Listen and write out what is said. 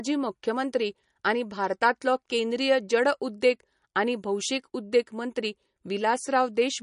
मुख्यमंत्री आनी भारतांतलो केंद्रीय जड उद्देग आनी भौशीक उद्देग मंत्री विलासराव